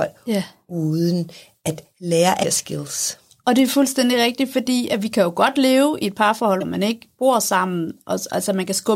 ja. uden at lære her skills. Og det er fuldstændig rigtigt, fordi at vi kan jo godt leve i et parforhold, man ikke bor sammen. Og, altså man kan skumme